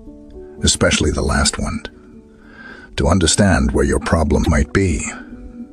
especially the last one, to understand where your problems might be.